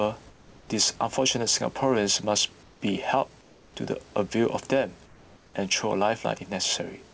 these unfortunate Singaporeans must be helped to the avail of them and thrown a lifeline if necessary